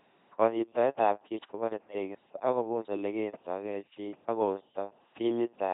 Kosibtoet ab kit kobore tekisto, koboos ele kerto gee chii ak koisto timitab